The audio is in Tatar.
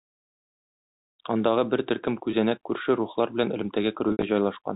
Андагы бер төркем күзәнәк күрше рухлар белән элемтәгә керүгә җайлашкан.